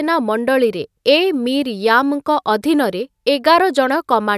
ମଣ୍ଡଳୀରେ, ଏ ମୀର୍‌ ୟାମ୍‌ଙ୍କ ଅଧୀନରେ ଏଗାରଜଣ